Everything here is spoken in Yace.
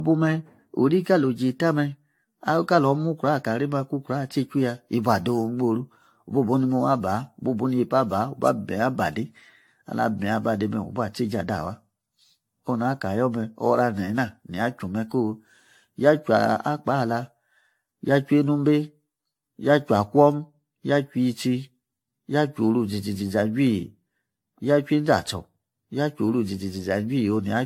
bu me. kali ogii eta mme kali wu mu ukrou akareme ku ukrouatse ju ya ibu adome ni gboru wubu ibuni mohu abaa; wubu iyipa abaa waba bi miyin abade alaa bi miyin abade wuba tseijie adawa onwa kayome ora niana ajuw mee'co yajuw akpaala. yajuw anumbe; yajuw akwom yajuw yitsi. yaju wro iȝiȝiȝa juii yajuw inȝatsor yaju or iȝiȝa juii oni